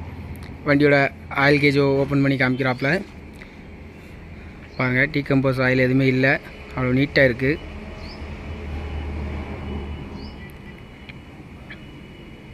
வண்டியோட oil கேஜோ open பண்ணி காமிக்கிறாப்பில் பாருங்கள் டீ கம்போஸ் ஆயில் எதுவுமே இல்லை அவ்வளோ நீட்டாக இருக்குது